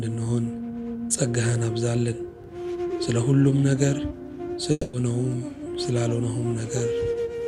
እንድንሆን ጸጋህን አብዛልን። ስለ ሁሉም ነገር ስለሆነውም ስላልሆነውም ነገር